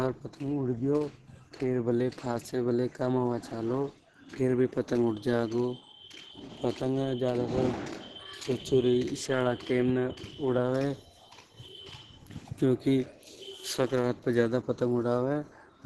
बात उड़ गयो तो फेर भले कम हवा में भी उड़ जागो पतंग ये ज्यादा तर छोर छोरी ज्यादा श्याला की टेम ने उड़वे। क्योंकि सकारात पे ज्यादा पतंग उड़वे